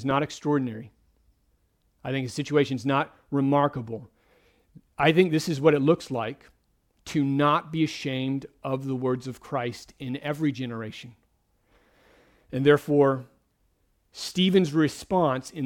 not extraordinary. I think his situation is not remarkable. I think this is what it looks like to not be ashamed of the words of Christ in every generation. And therefore, Stephen's response in